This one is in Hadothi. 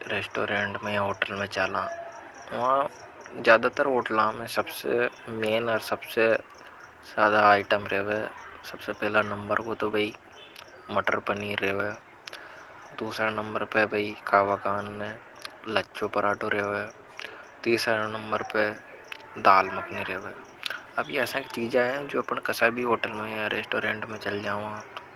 रेस्टोरेंट में ओटल में चाला। वह ज्यादातर ओटलां में सबसे मेन। और सबसे साधा आइटम रहेगा सबसे पहला नंबर को तो भी मटर पनीर रहेगा। दूसरा नंबर पर भी खाबा कान ने लच्छो पराठे रेवे। पराटो रहे हुए तीसर नंबर पर दाल मकनी रहे हुए अब यह ऐसा चीज है। जो अपने कसाबी ओटल में रेस्टोरेंट में। चल जाओ